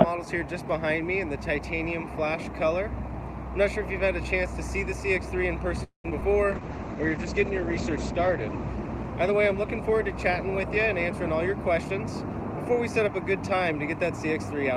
models here just behind me in the titanium flash color. I'm not sure if you've had a chance to see the CX-3 in person before or you're just getting your research started. Either way, I'm looking forward to chatting with you and answering all your questions before we set up a good time to get that CX-3 out